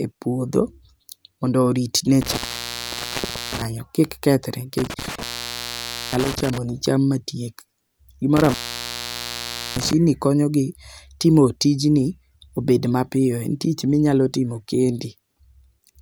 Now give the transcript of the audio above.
e puodho mondo oritne kanyo kik kethre nikech ni cham ma tiek gimoramora masin ni konyo gi timo tijni obed mapiyo . En tich minyalo timo kendi.